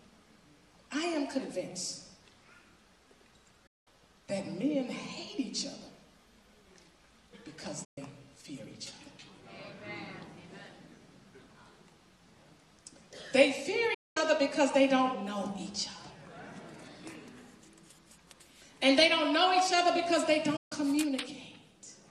I am convinced that men hate each other because they fear each other. Amen. They fear other because they don't know And they don't know each other because they don't communicate